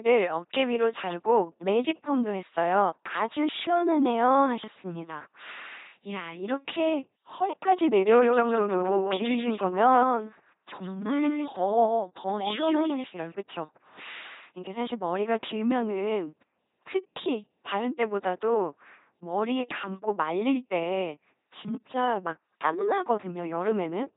어깨 위로 자르고 매직 펌도 했어요. 아주 시원하네요. 하셨습니다. 이야, 이렇게 허리까지 내려올 정도로 기르신 거면 정말 더, 더 시원하시겠어요. 그쵸? 이게 사실 머리가 길면은 특히 다른 때보다도 머리 감고 말릴 때 진짜 막 땀나거든요, 여름에는.